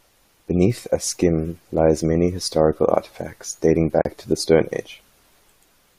Beneath Askim lies many historical artifacts dating back to the Stone Age.